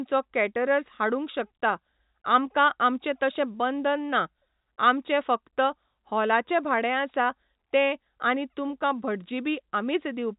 तुमचो कॅटरर्स हाडूंक शकता आमकां आमचें तशें बंधन ना आमचें फक्त हॉलाचें भाडें आसा तें आनी तुमकां भटजी बी आमीच